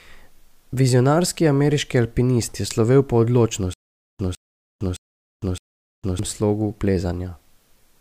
Vizionarski ameriški alpinist je slovel po odločnosti, slogu plezanja.